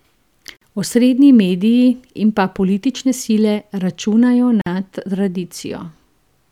Osrednji mediji in pa politične sile računajo na tradicijo.